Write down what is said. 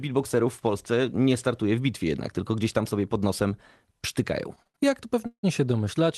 beatboxerów w Polsce nie startuje w bitwie jednak, tylko gdzieś tam sobie pod nosem sztykają. Jak to pewnie się domyślacie,